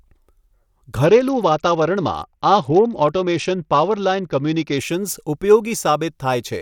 ઘરેલું વાતાવરણમાં, આ હોમ ઓટોમેશન પાવરલાઇન કૉમ્યુનિકેશન્સ ઉપયોગી સાબિત થાય છે